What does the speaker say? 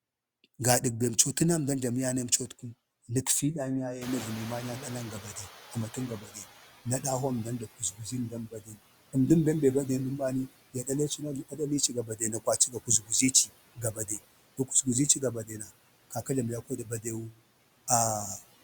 gadak bemco təna əmdan jlamiya nəmcotku nəkfi dan yaye na yana jlami maanyan dalan ga bade amatən ga bade, na dahwa əmdan da kuzguzii əmdan baden, əmdən be badenəm bani ya daleeci na a daliici ga bade na kwaci ga kuzguzici ga bade, na kwaci ga kuzguzici ga bade, gə kuzguzici ga bade na kaka jlamə yau kwaya badew,